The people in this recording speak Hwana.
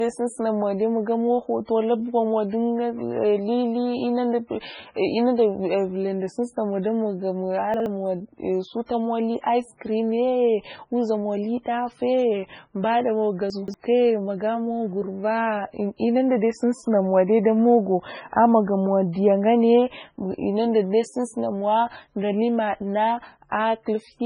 sunsunamowa mogul pohoto hiblamun duvtenunda susayuntunice cream me, zuzamowa lith daffo mbade magamow buurva inundad sunsunayin mogo ndulamadna aguluftami